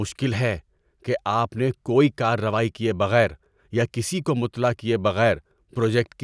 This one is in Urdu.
مشکل ہے کہ آپ نے کوئی کارروائی کیے بغیر یا کسی کو مطلع کیے بغیر پروجیکٹ